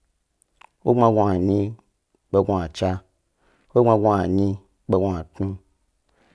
wogbma gnunyi kpe gnuchna, wogbma gnunyi kpe gnu tnu,